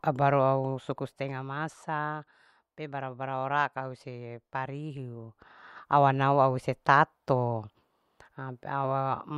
baru au kukus stenga masa pea barau baru au raka huse pariu au wana au huse tato hm au